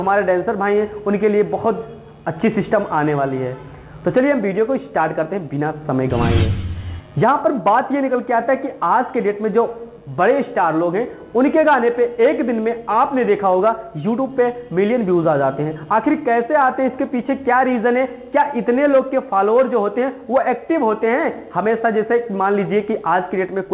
हमारे डांसर भाई हैं उनके लिए बहुत अच्छी सिस्टम आने वाली है तो चलिए हम वीडियो को स्टार्ट करते हैं बिना समय गंवाए यहाँ पर बात ये निकल के आता है कि आज के डेट में जो बड़े स्टार लोग हैं उनके गाने पे एक दिन में आपने देखा होगा यूट्यूब पे मिलियन व्यूज़ आ जाते हैं आखिर कैसे आते हैं इसके पीछे क्या रीज़न है क्या इतने लोग के फॉलोअर जो होते हैं वो एक्टिव होते हैं हमेशा जैसे मान लीजिए कि आज की डेट में